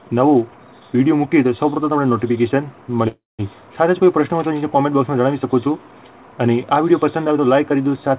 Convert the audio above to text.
નવો વિડીયો મૂકીએ તો સૌપ્રથમ તમને નોટિફિકેશન મળી સાથે જ કોઈ પ્રશ્ન હોય તો નીચે કોમેન્ટ બોક્સમાં જણાવી શકો છો અને આ વિડીયો પસંદ આવે તો લાઇક કરી દો સાથે